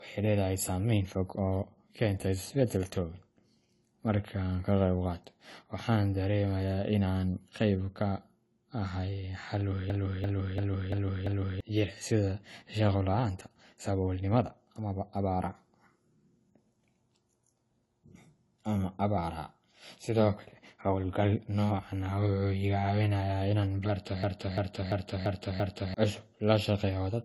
waxay leedahay saameyn fog oo keenta isbeddel togan. Marka aan ka qeyb qaato, waxaan dareemayaa in aan qayb ka ahay xal u jira sida shaqo la’aanta, saboolnimada, ama abaaraha. Sidoo kale, hawlgalka noocan ah wuxuu iga caawinayaa inaan barto cusub, la shaqeeyo dad